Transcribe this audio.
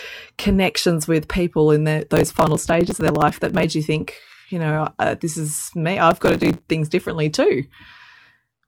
connections with people in those final stages of their life that made you think, you know, uh, this is me? I've got to do things differently too.